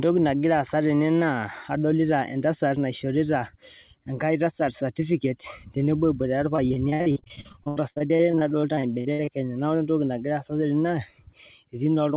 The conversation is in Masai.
entoki nakira aasa tene naa adolita entasat naishorita enkae tasat certificate tenebo eboitare irpayiani waare, ontasati are nadoolta embendera e Kenya. Naa wore entoki nakira aasa tene naa etii naa